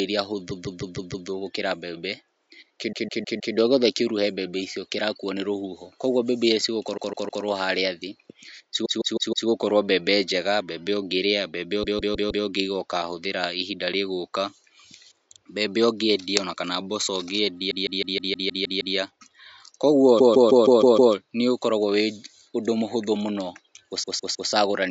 iria hũthũ gũkĩra mbembe, kĩndũ o gĩothe kĩuru he mbembe icio kĩrakuo nĩ rũhuho, koguo mbembe iria igũkorwo harĩa thĩ, cigũkorwo mbembe njega, mbembe ũngĩrĩa, mbembe ũngĩiga ũkahũthĩra ihinda rĩgũka, mbembe ũngĩendia ona kana mboco ũngĩendia, koguo nĩ ũkorawo wĩ ũndũ mũhũthũ mũno gũcagũrania